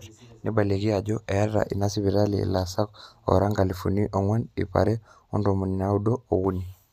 neibalieki ajo eeta ina sipitali ilaasak oora inkalifuni ong'wan ip are ontomoni naaudo ookuni